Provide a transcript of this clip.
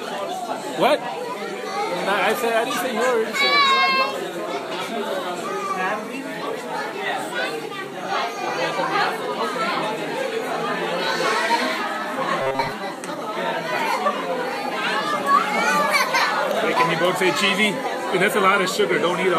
What? No, I said I didn't say yours. Wait, can you both say cheesy? And that's a lot of sugar. Don't eat